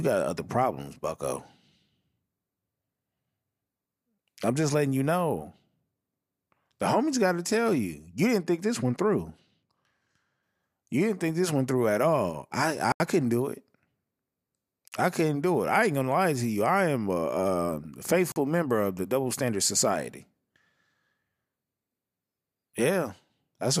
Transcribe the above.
got other problems, Bucko. I'm just letting you know. The homies got to tell you, you didn't think this one through. You didn't think this one through at all. I, I couldn't do it. I couldn't do it. I ain't gonna lie to you. I am a, a faithful member of the Double Standard Society. Yeah, that's a